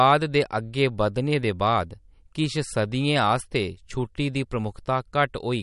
दे अग्गें बधने दे बाद, किश सदियें आस्तै छुट्टी दी प्रमुखता घट्ट होई